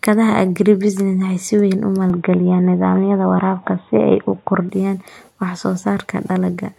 Shirkadaha Agribusiness waxay si weyn u maalgaliyaan nidaamyada waraabka si ay u kordhiyaan wax soo saarka dalagga.